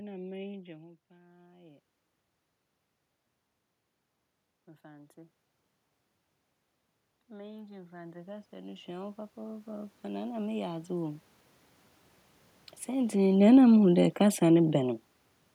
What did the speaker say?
ma m'enyi gye ho paa yɛ Mfantse. Na m'enyi gye Mfantse kasa no sua ho papapapaapa na ɛna na meyɛ adze wɔ ho. Saintsir nye dɛ nna muhu dɛ kasa no bɛne m'